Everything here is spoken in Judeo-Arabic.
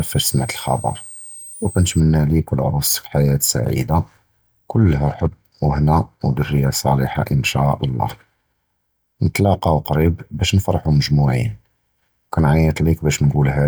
פִי שִמְעַת הַחְבַּר וְקִנְתַמַּנّى לִיכּ וּלְעַרוּסְתְּכּ חַיַאת סַעִידָה כֻּלָּהּ חֻבּ וְהַנָּאא' וְזֻרְיָה צַלִיחָה, אִן שָׁאא' אֵלְלָה. נִתְלַקּוּ קְרִיב בַּאש נִפְרַחּוּ מֻגְּ'מַּעִין, וְקִנְעַיְט לִיכּ בַּאש נִקּוּלְהָ